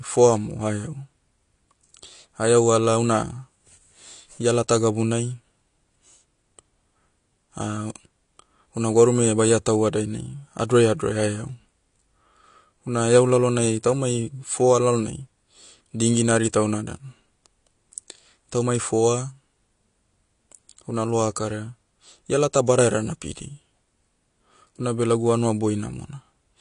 foa mo haeau. Haeau ala una, ialata gabunai, una gwarume baia tahua dainai, adrai adrai aheau. Una heau lalonai taumai, foa lalonai, dingi nari tauna dan. Taumai foa, huna loa akaraia. Ialata badaherea napidi. Unabe lagu hanuaboi namona.